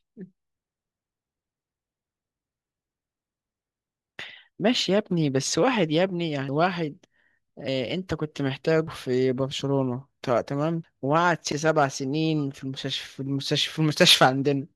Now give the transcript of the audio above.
ماشي يا ابني بس واحد يا ابني يعني واحد آه، انت كنت محتاجه في برشلونة ت- تمام وقعد ست سبع سنين في المستشفى في المستشفى في المستشفى عندنا